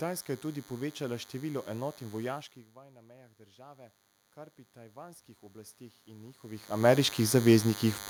Kitajska je tudi povečala število enot in vojaških vaj na mejah države, kar pri tajvanskih oblasteh in njihovih ameriških zaveznikih